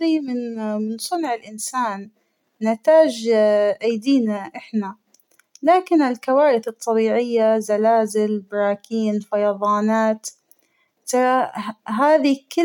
من من صنع الإنسان نتاج -ااا أيدينا أحنا ،لكن الكوارث الطبيعية: زلازل براكين فيضانات -ت هذى